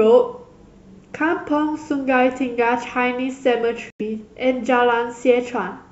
Road Kampong Sungai Tiga Chinese Cemetery and Jalan Seh Chuan